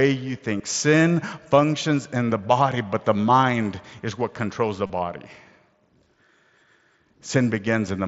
you think. Sin functions in the body, but the mind is what controls the body. Sin begins in the